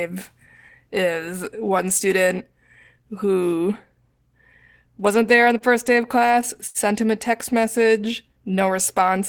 is one student who wasn't there on the first day of class, sent him a text message, no response.